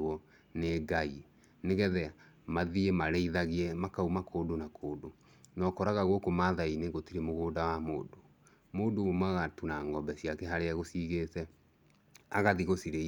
nĩ Ngai nĩgetha mathiĩ marĩithagie makauma kũndũ na kũndũ, nokoraga gũkũ mathai-inĩ gũtirĩ mũgũnda wa mũndũ, mũndũ oumaga tu na ng'ombe ciake harĩa agũcigĩte agathiĩ gũciraithia,